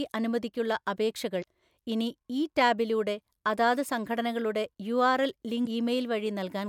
അനുമതിക്കുള്ള അപേക്ഷകൾ ഇനി ഈ ടാബിലൂടെ അതാത് സംഘടനകളുടെ യുആർഎൽ ലിങ്ക് ഇമെയിൽ വഴി നൽകാൻ